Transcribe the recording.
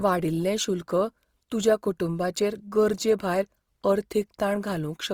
वाडील्ले शुल्क तुज्या कुटुंबाचेर गरजे भायर अर्थीक ताण घालूंक